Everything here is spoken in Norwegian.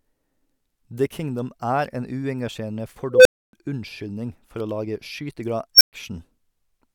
"The Kingdom" er en uengasjerende, fordomsfull unnskyldning for å lage skyteglad action.